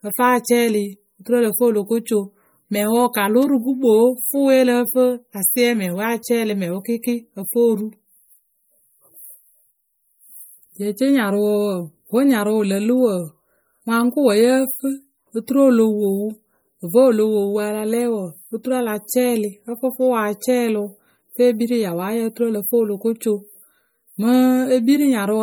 ǝ fǝ a cɛɛlɩyǝ oturu ǝ lǝ fǝ o lo ko co mɛŋwǝ wǝ ka lʊ rǝ gukpǝ o, fʊʊwe ǝ lǝ́ǝ fǝ a siɛ mɛŋwe a cɛɛlɩ mɛŋwe kɩɩkɩɩ ǝ fǝ oru. Jeece nyarʊwǝ wǝǝ, vǝ́ nyarʊ wǝ lǝ lɨ wǝǝ, ŋwaŋkʊ wǝ́ yǝ́ǝ fǝ oturu o lo wo wǝ vǝ́ o lo wo wǝ a la lɛ wǝǝ oturu a la cɛɛlɩ ǝ fǝ fʊʊwǝ a cɛɛlɩ wǝ ǝ fǝ e kpii rǝ yawayǝ oturu ǝ lǝ fǝ o lo ko co mǝŋ e kpii rǝ nyarʊ